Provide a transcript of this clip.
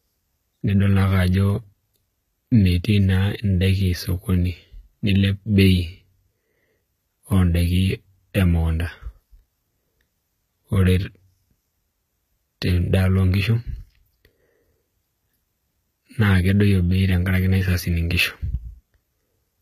nidol naake ako meeti naa endaa osokoni neilep bei oo ndaiki emukunta , ore tendaalo oo nkishu naa kedoyio bei tenkaraki aisasin inkishu